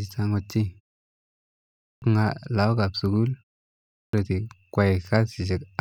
chechang ochei, lakok ap sukul kotoriti kwai kasishek